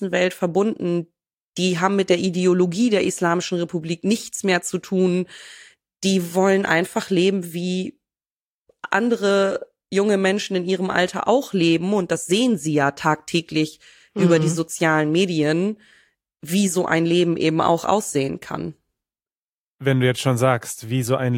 Welt verbunden, die haben mit der Ideologie der Islamischen Republik nichts mehr zu tun. Die wollen einfach leben, wie andere junge Menschen in ihrem Alter auch leben. Und das sehen sie ja tagtäglich mhm. über die mhm. sozialen Medien, wie so ein Leben eben auch aussehen kann. Wenn du jetzt schon sagst, wie so ein